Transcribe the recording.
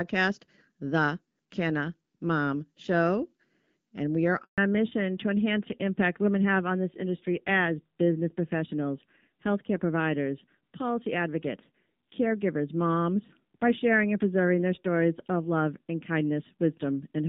podcast, The Canna Mom Show. And we are a mission to enhance the impact women have on this industry as business professionals, healthcare providers, policy advocates, caregivers, moms, by sharing and preserving their stories of love and kindness, wisdom, and